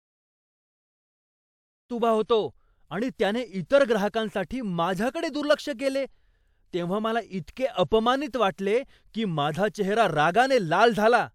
मी bank अधिकाऱ्याच्या दारात उभा होतो आणि त्याने इतर ग्राहकांसाठी माझ्याकडे दुर्लक्ष केले तेव्हा मला इतके अपमानित वाटले की माझा चेहरा रागाने लाल झाला.